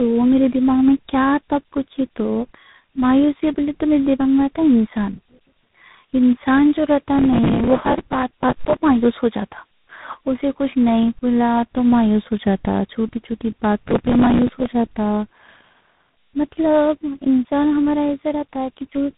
دماغ میں کیا آتا؟ مایوسی سوچے تو میرے دماغ میں آتا انسان۔ انسان جو رہتا نا وہ بات بات پہ مایوس ہو جاتا۔ اسے کچھ نہ ملے تو مایوس ہو جاتا۔ چھوٹی چھوٹی باتوں پہ مایوس ہو جاتا۔ مطلب انسان ہمارا ایسا رہتا کہ جو